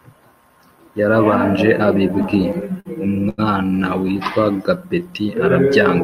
Yarabanje abibwiumwanawitwa Gapeti arabyanga